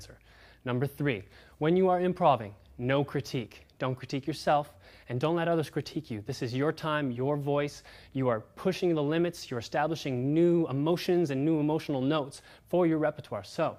Number three, when you are improving, no critique. Don't critique yourself and don't let others critique you. This is your time, your voice. You are pushing the limits, you're establishing new emotions and new emotional notes for your repertoire. So